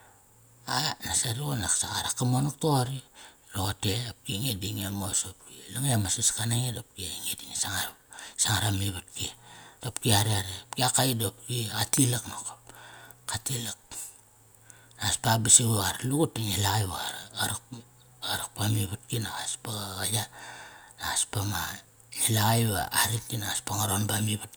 Ah, nakasa ri ququn i nak sa qarak ka monak toqori, Roqote e, qopki nge di nge mos opki. Langatk i ama saska nange da opki ainge di ngi sangar, ngik sangar amivatki. Da opki are are, opki ak kai di opki qa tilak nokop. Ka tilak, naqas pa ba sivuk i va qa rat lugut, di ngi la qa rak, qa rak pa mivatki naqas, ba qa, qa yar. Naqas pa ma, ngi la qa iva a ratk ti nas pa nga ron bamivatki.